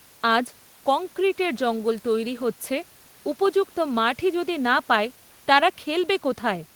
আজ কনক্রিটের জঙ্গল তৈরি হচ্ছে উপযুক্ত মাঠই যদি না পায় তারা খেলবে কোথায়?